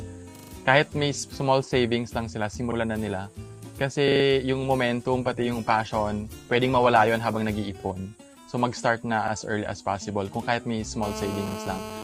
kahit may small savings lang sila, simulan na nila. Kasi yung momentum, pati yung passion, pwedeng mawala yon habang nag-iipon. So mag-start na as early as possible kung kahit may small savings lang. Pangalawang